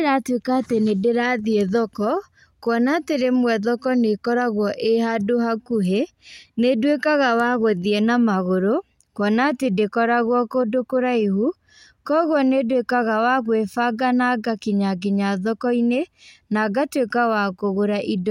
ndĩratuĩka atĩ nĩndĩĩrathiĩ thoko, kuona atĩ rĩmwe thoko nĩkoragwo ĩ handũ hakuhĩ, nĩ ndũĩkaga wa gũthiĩ na magũrũ, kuona atĩ ndĩkoragwo kũndũ kũraihu, koguo nĩndũĩkaga wa gwĩbanga na ngakinya nginya thokoinĩ, na ngatuĩka wa kũgũra indo